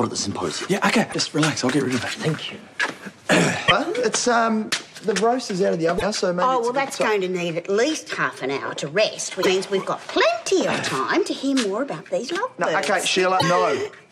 at the symposium. Yeah, okay, Just relax. I'll get rid of it. Thank you. Sheila, it's um, the roast is out of the oven now, so maybe. Oh, well, that's going to need at least half an hour to rest, means we've got plenty of time to hear more about these lovebirds. No, okay, Sheila, no.